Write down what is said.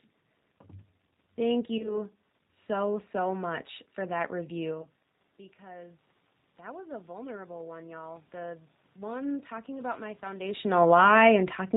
Thank you so, so much for that review because that was a vulnerable one, y'all. The one talking about my foundational lie and talking